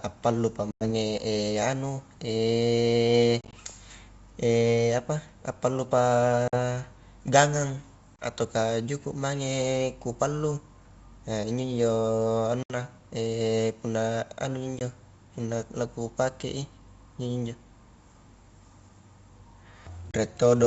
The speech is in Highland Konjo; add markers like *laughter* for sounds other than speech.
appallupa mange *hesitation* anu *hesitation* apa appalupa gangang, atauka juku mange *hesitation* kupallu *hesitation* injomi-injo anunna *hesitation* punna anumi injo punna la kupake i injoji-njo, riek todo